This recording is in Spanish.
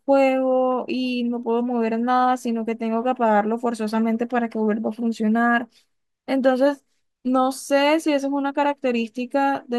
juego y no puedo mover nada, sino que tengo que apagarlo forzosamente para que vuelva a funcionar. Entonces, no sé si eso es una característica